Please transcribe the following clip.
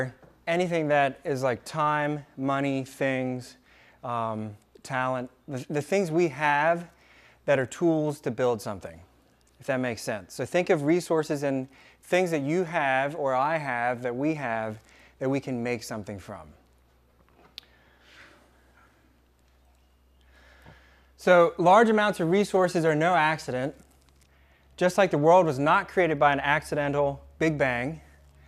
anything that is like time, money, things, um, talent, the, the things we have that are tools to build something, if that makes sense. So think of resources and things that you have or I have that we have that we can make something from. So large amounts of resources are no accident. Just like the world was not created by an accidental Big Bang,